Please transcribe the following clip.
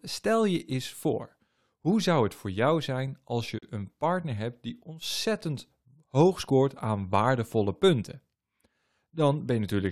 stel je eens voor, hoe zou het voor jou zijn als je een partner hebt die ontzettend hoog scoort aan waardevolle punten? dan ben je natuurlijk